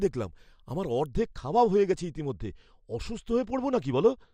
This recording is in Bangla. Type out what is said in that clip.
দেখলাম! আমার অর্ধেক খাওয়াও হয়ে গেছে ইতিমধ্যে। অসুস্থ হয়ে পড়ব না কি বলো?